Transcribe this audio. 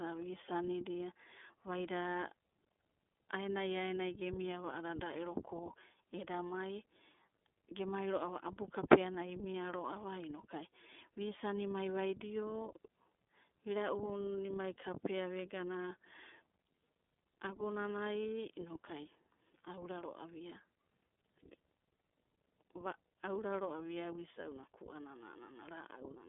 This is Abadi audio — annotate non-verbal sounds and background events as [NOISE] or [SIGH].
vi'isanida aenai aenai, gemiava a'adada, [UNINTELLIGIBLE] eda mai, gemai roava abu kapeana imia roava, vi'isanimai vaidio, varau'nimai kapea vegana agonanai inokai aurarova ia, auraroava ia vuisauna kuanana ra'aunana a'anana,